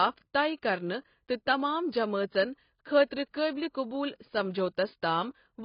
طے کرنہٕ تہٕ تمام جمٲژن خٲطرٕ قٲبلہِ قبول سَمجھوتس تام